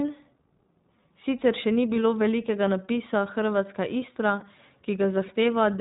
sicer še ni bilo velikega napisa Hrvatska Istra, ki ga zahteva